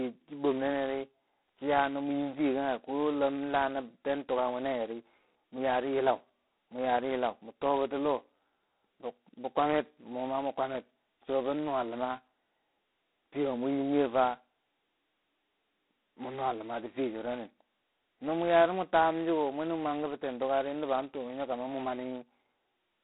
chi boom neneri chiya no mo yiim fiye kangha ko lumi la biten tuka mwe na ye ri, mo ya ri yilau, mo yaa ri yilau, mun too boti loh, b- bikwamer, mo ma mo kwamer cho bo nuwa luma fiye wo mo yiim wiye fa mo nuwa lumati fiye chiro nin. No mo yaari mo tabum chiko muni man kibi ten tukari nobo a tunen mo mani